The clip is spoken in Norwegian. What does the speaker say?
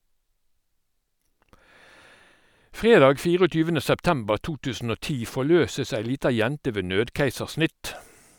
Fredag 24. september 2010 forløses ei lita jente ved nødkeisersnitt.